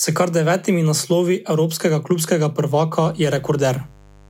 S kar devetimi naslovi evropskega klubskega prvaka je rekorder.